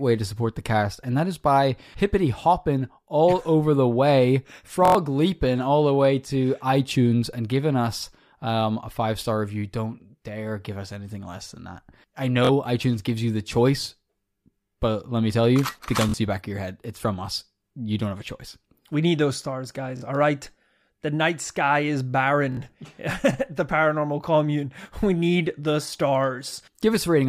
way to support the cast, and that is by hippity hopping all over the way, frog leaping all the way to iTunes and giving us um, a five star review. Don't dare give us anything less than that. I know iTunes gives you the choice, but let me tell you, the gun's to the back of your head. It's from us. You don't have a choice. We need those stars, guys. All right the night sky is barren. the paranormal commune. We need the stars. Give us a rating